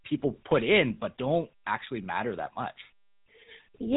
people put in but don't actually matter that much?